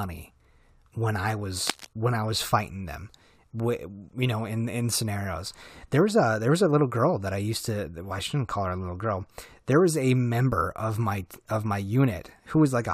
money when I was when I was fighting them. You know, in in scenarios, there was a there was a little girl that I used to. Well, I shouldn't call her a little girl. There was a member of my of my unit who was like